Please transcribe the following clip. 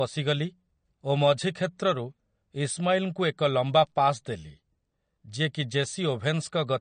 ପଶିଗଲି ଓ ମଝି କ୍ଷେତ୍ରରୁ ଇସମାଇଲ୍‌ଙ୍କୁ ଏକ ଲମ୍ବା ପାସ୍ ଦେଲି, ଯିଏକି ଜେସି ଓଭେନ୍ସଙ୍କ